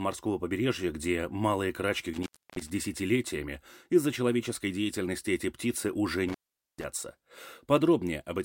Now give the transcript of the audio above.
морского побережья, где малые крачки десятилетиями, из-за человеческой деятельности эти птицы уже гнездятся. Подробнее об